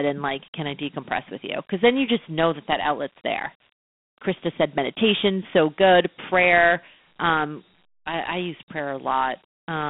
and like can i decompress with you because then you just know that that outlet's there krista said meditation so good prayer um i, I use prayer a lot